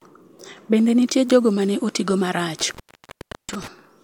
Bende nitie jogo ma ne oti go marach'',